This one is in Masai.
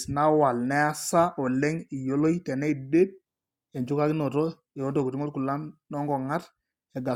nawal neasa oleng iyioloi teneidip enchurtakinoto eoontokiting orkulam onkong'at